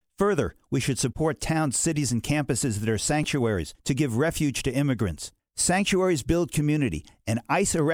Further, we should support towns, cities, and campuses that are sanctuaries to give refuge to immigrants. Sanctuaries build community, and ICE